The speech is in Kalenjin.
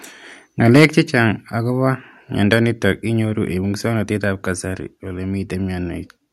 Ng'alek chechang' akopo miondo nitok inyoru eng' muswog'natet ab kasari ole mito mianwek